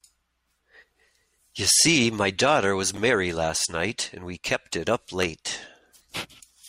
Ye see, my daughter was merry last night, and we kept it up late.